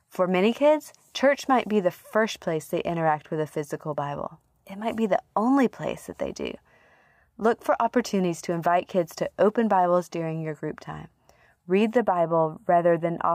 For many kids, church might be the first place they interact with a physical Bible. It might be the only place that they do. Look for opportunities to invite kids to open Bibles during your group time. Read the Bible rather than